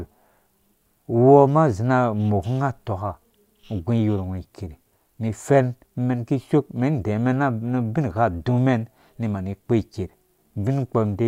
uwɔɔ ma azi na amukanga atɔ ka ugu iyorango iker umum ifen umɛn koshook umern indeemen nu ubingha adumɛn ni imani ikpɔ iker ubinkpɔ ide